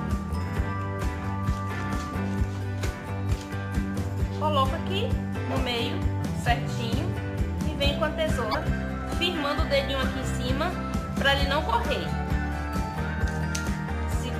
coloco aqui no meio, certinho, e venho com a tesoura, firmando o dedinho aqui em cima, para ele não correr.